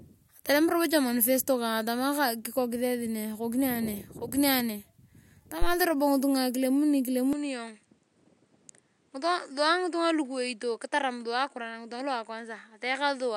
manifesto kang atama kikokis esi ne ekokiano tamasi lobo ngitunga kilemu iyong sua ngitunga lukiwoito kitaram ekura lo kwansa atayakasi sua